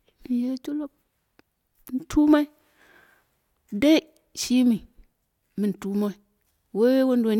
min ye jolof, min tumai dai shimi min tumai, woi wonduwoi